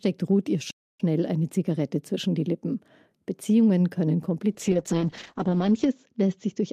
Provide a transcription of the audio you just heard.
steckt Ruth ihr schnell eine Zigarette zwischen die Lippen. Beziehungen können kompliziert sein, aber manches lässt sich durch eine